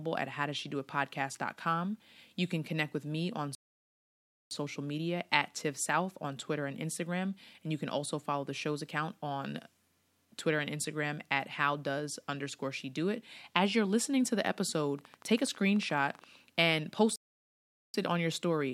at howdoesshedoitpodcast.com. You can connect with me on social media at Tiff South on Twitter and Instagram, and you can also follow the show's account on Twitter and Instagram at how does underscore she do it. As you're listening to the episode, take a screenshot and post it on your story